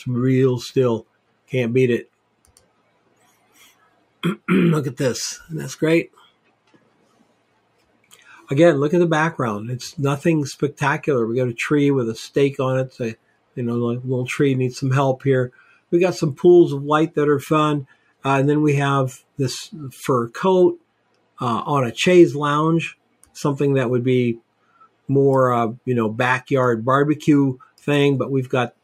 some real still. Can't beat it. Look at this. that's great. Again, look at the background. It's nothing spectacular. We got a tree with a stake on it. So, you know, the little tree needs some help here. We got some pools of light that are fun. Uh, and then we have this fur coat uh, on a chaise lounge, something that would be more, uh, you know, backyard barbecue thing. But we've got